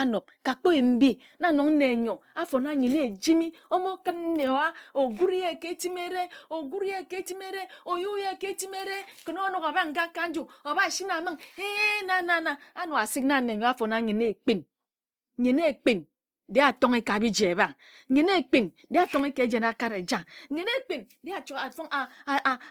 nob ka kpo yim mbi. Na nong nyo a fona nnyen ejimi o mo kən nne o wa o gure ye ka etimere o gure ye ka etimere, o gure ye ka etimere o yue ye ka etimere kən o nok o bhak ka nju o bha shini aməng ee nna nna. Ano asik na nne nyo a fona nnyen ekpin. Nnyen ekpin dee a toonghe ka biji ebha nnyen ekpin dee a tonghe ka ejen eja. Nnyen ekpin dee